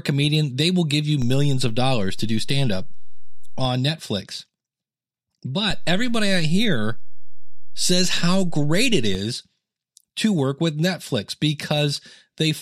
comedian, they will give you millions of dollars to do stand up on Netflix. But everybody I hear says how great it is to work with Netflix because they